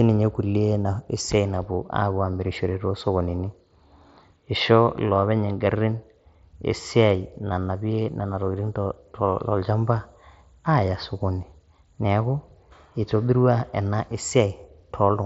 sii kuliek esiai napuo amirishore too sokonini. Eishoo iloopeny ingarin esiai nanapie inena tokitin tolchamba aya sokoni. Neaku eitobirua ena esiai tooltung'anak